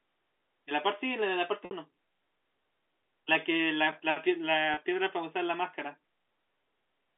En la parte, en la, la parte uno, La que, la, la, pie- la piedra para usar la máscara.